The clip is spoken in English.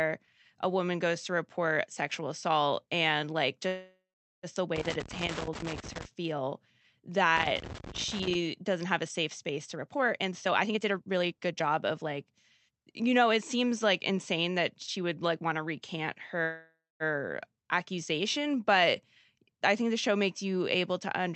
where a woman goes to report sexual assault and like just the way that it's handled makes her feel that she doesn't have a safe space to report and so i think it did a really good job of like you know, it seems like insane that she would like want to recant her accusation, but I think the show makes you able to